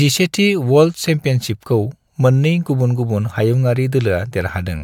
11थि world चेम्पीअन्शिपखौ मोननै गुबुन गुबुन हायुंआरि दोलोआ देरहादों।